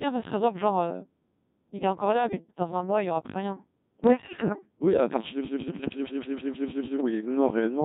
ça se résorbe genre il est encore là, mais dans un mois, il n'y aura plus rien. Ouais, c'est ça. Oui, à partir du où il est mort réellement,